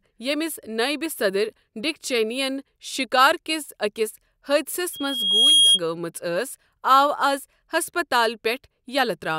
ییٚمِس نایِب صدٕر ڈِک چینی یَن شِکار کِس أکِس حٲدِسَس منٛز گوٗلۍ لگٲومٕژ ٲس آو اَز ہسپتال پیٹھٕ یلہٕ